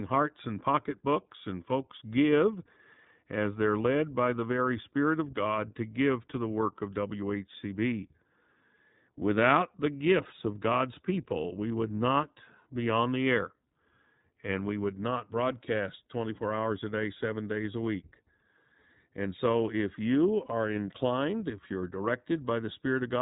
hearts and pocketbooks, and folks give as they're led by the very Spirit of God to give to the work of WHCB. Without the gifts of God's people, we would not be on the air and we would not broadcast 24 hours a day, seven days a week. And so, if you are inclined, if you're directed by the Spirit of